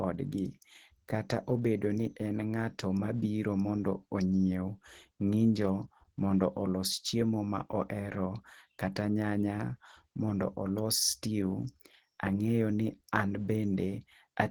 joodgi kata obedo ni en ng'ato mabiro mondo onyiew ng'injo mondo olos chiemo mohero kata nyanya mondo olos stew, ang'eyo ni an bende